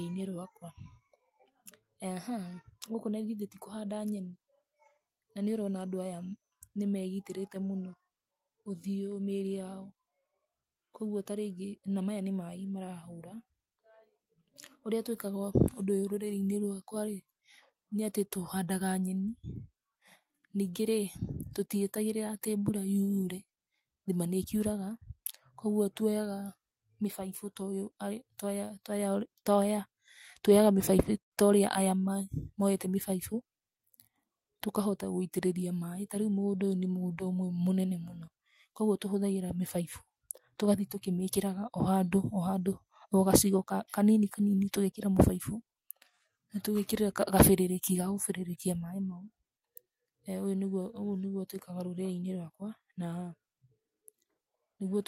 rwakwa? Gũkũ nagithe ti kũhanda nyeni, nanĩũrona andũ aya nĩmegitĩrĩte mũno, ũthiũ, mĩrĩ yao, koguo tarĩngĩ na maya nĩ maĩ marahũra, ũrĩa twĩkaga ũndũ ũyũ rũrĩrĩ-inĩ rwakwa ĩ, nĩatĩ tũhandaga nyeni, ningĩ rĩ, tũtietagĩrĩra atĩ mbura yure, thima nĩkiuraga, koguo tuoyaga mĩbaibũ tũ, tũoya tũoya tuoya, tuoyaga mĩbaibũ torĩa aya me, moete mĩbaibũ, tũkahota gũitĩrĩria maĩ, tarĩu mũgũnda ũyũ nĩ mũgũnda ũmwe mũnene mũno, koguo tũhũthagĩra mĩbaibũ, tũgathi tũkĩmĩkĩraga o handũ, o handũ, o gacigo ka kanini kanini tũ mĩbaibũ, na tũgekĩrĩrwo gabĩrĩrĩki ga gũbĩrĩrĩkia maĩ mau, uguo nĩguo twĩkaga rũrĩrĩ-inĩ rwakwa, na nĩguo